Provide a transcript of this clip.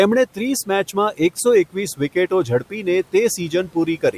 તેમણે ત્રીસ મેચમાં એકસો એકવીસ વિકેટો ઝડપીને તે સીઝન પૂરી કરી.